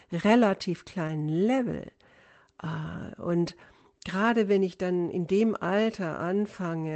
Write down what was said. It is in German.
relativ kleinen Level. Ah, und gerade wenn ich dann in dem Alter anfange,